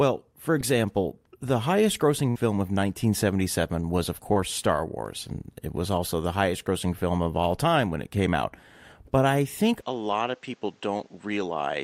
Well, for example, the highest grossing film of 1977 was, of course, Star Wars, and it was also the highest grossing film of all time when it came out. But I think a lot of people don't realize